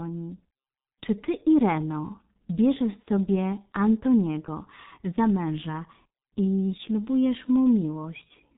Czy ty, Ireno, bierzesz sobie Antoniego za męża i ślubujesz mu miłość,